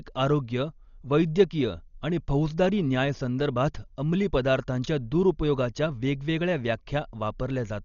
आरोग्य, वैद्यकीय आणि फौजदारी न्याय संदर्भात अंमली पदार्थांच्या दुरुपयोगाच्या वेगवेगळ्या व्याख्या वापरल्या